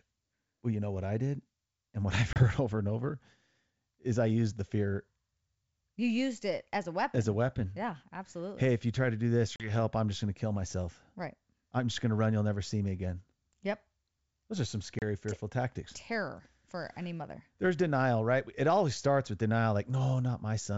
Well, you know what I did and what I've heard over and over is I used the fear. You used it as a weapon. As a weapon. Yeah, absolutely. Hey, if you try to do this help, I'm just going to kill myself. Right. I'm just going to run. You'll never see me again. Yep. Those are some scary, fearful tactics. Terror for any mother. There's denial, right? It always starts with denial. Like, no, not my son.